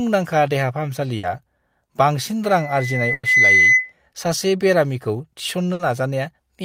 मुंदांखा देहा फाहामसालिया बांसिन रां आर्जिनाय असिलायै सासे बेरामिखौ थिसननो नाजानाया